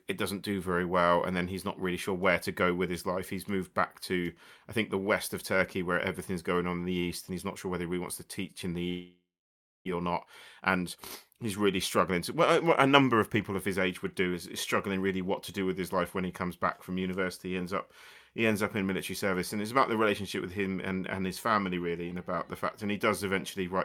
It doesn't do very well, and then he's not really sure where to go with his life. He's moved back to, I think, the west of Turkey where everything's going on in the east, and he's not sure whether he wants to teach in the east or not. And he's really struggling. To, what uh, a number of people of his age would do is, is struggling really what to do with his life when he comes back from university. He ends up he ends up in military service, and it's about the relationship with him and, and his family really, and about the fact. And he does eventually write